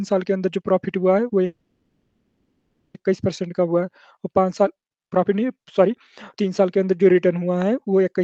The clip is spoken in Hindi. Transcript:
साल के अंदर जो प्रॉफिट हुआ है वो इक्कीस परसेंट का हुआ है और पाँच साल प्रॉफिट नहीं सॉरी तीन साल के अंदर जो रिटर्न हुआ है वो इक्कीस